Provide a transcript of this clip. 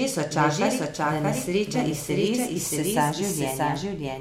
Leže so čakali, da nesreča iz teles izsesa življenja.